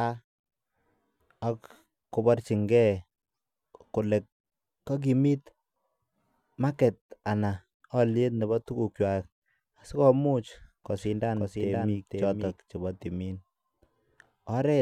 koborchinge kole kogimit market ana olyet nebo tugukwak sikomuch kosindan temik choton chebo timin. Oret